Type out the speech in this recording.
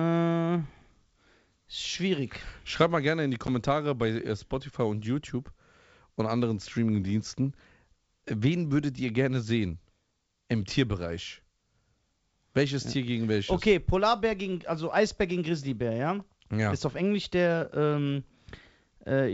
Äh, schwierig. Schreibt mal gerne in die Kommentare bei äh, Spotify und YouTube und anderen Streaming-Diensten, wen würdet ihr gerne sehen im Tierbereich? Welches ja. Tier gegen welches? Okay, Polarbär gegen, also Eisbär gegen Grizzlybär, ja? ja. Ist auf Englisch der, ähm, äh,